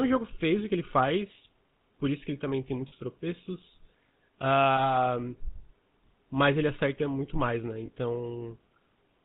nenhum jogo fez o que ele faz, por isso que ele também tem muitos tropeços. Uh, mas ele acerta muito mais, né? Então,